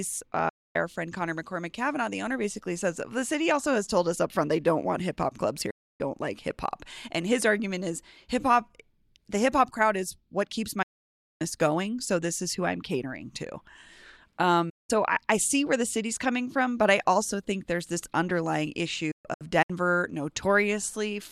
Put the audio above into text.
uh, our friend Conor McCormick-Cavanagh, the owner basically says the city also has told us up front they don't want hip hop clubs here don't like hip hop. And his argument is hip hop, the hip hop crowd is what keeps my business going. So this is who I'm catering to. Um, so I, I, see where the city's coming from, but I also think there's this underlying issue of Denver notoriously